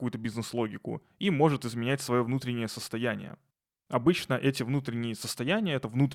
какую-то бизнес-логику и может изменять свое внутреннее состояние. Обычно эти внутренние состояния, это внутреннее